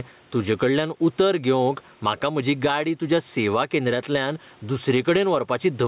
तूजेकडल्यान उतर घेवंक म्हाका म्हजी गाडी तुज्या सेवा केंद्रांतल्यान दुसरेकडेन व्हरपाची